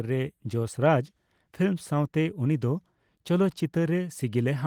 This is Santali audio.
ᱨᱮ ᱡᱚᱥ ᱨᱟᱡᱽ ᱯᱷᱤᱞᱢᱥ ᱥᱟᱣᱛᱮ ᱩᱱᱤ ᱫᱚ ᱪᱚᱞᱚᱛ ᱪᱤᱛᱟᱹᱨ ᱨᱮ ᱥᱤᱜᱤᱞ ᱮ